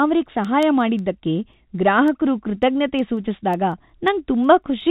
ಅವ್ರಿಗ್ ಸಹಾಯ‌ ಮಾಡಿದ್ದಕ್ಕೆ ಗ್ರಾಹಕ್ರು ಕೃತಜ್ಞತೆ ಸೂಚಿಸ್ದಾಗ ನಂಗ್ ತುಂಬಾ ಖುಷಿ